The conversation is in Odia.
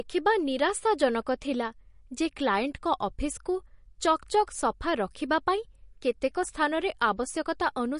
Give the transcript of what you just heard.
ଦେଖିବା ନିରାଶାଜନକ ଥିଲା ଯେ କ୍ଲାଏଣ୍ଟଙ୍କ ଅଫିସ୍‌କୁ ଚକ୍‌ଚକ୍ ସଫା ରଖିବା ପାଇଁ କେତେକ ସ୍ଥାନରେ ଆବଶ୍ୟକତା